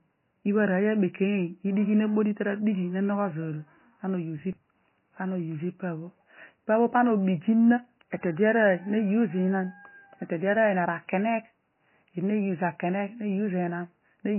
ibha arouy abekeeny idighi na bodii tu noghooy ra ddighi ne zour obho pana ose ipa tho, lpa bho pana obigi ari ina, erede arooy ne use inam erede na ra alkenegh eedi ne use ne akenegh ne us enam, ne